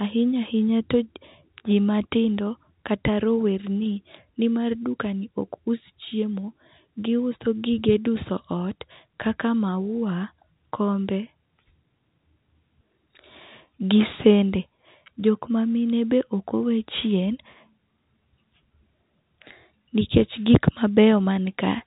ahinya ahinya to jii ma tindo kata rowerni nimar dukani ok us chiemo, guso gige duso ot kaka maua, kombe gi sende. Jokma mine be ok owe chien nikech gik mabeyo man ka